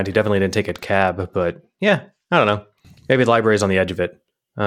He definitely didn't take a cab, but yeah, I don't know. Maybe the library is on the edge of it.